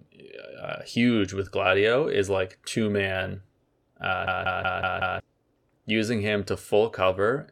uh, huge with Gladio is like two man uh, using him to full cover